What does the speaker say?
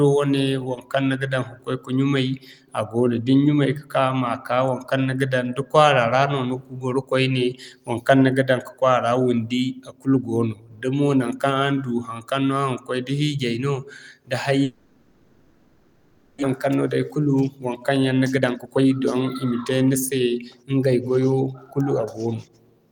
do wane, waŋkaŋ ni ga daŋ ka'koy ka ɲumay a goono da ni ɲumay ka'ka ma ka waŋkaŋ ni ga daŋ da kwaara ra no ni ga gwaro koyne waŋkaŋ ni ga daŋ ka kwaara wundi a kul goono. Da mo naŋkaŋ aran du, haŋkaŋ no araŋ ga koy da hiijay no, da hay'yaŋ haŋkaŋ no day kulu waŋkaŋ yaŋ ni ga daŋ ka'koy don i ma te ni se ɲgay gwayo kulu a goono.